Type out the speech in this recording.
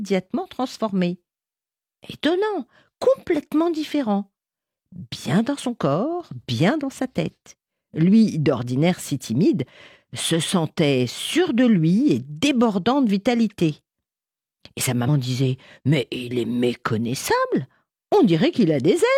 immédiatement transformé. Étonnant, complètement différent. Bien dans son corps, bien dans sa tête. Lui, d'ordinaire si timide, se sentait sûr de lui et débordant de vitalité. Et sa maman disait Mais il est méconnaissable On dirait qu'il a des ailes,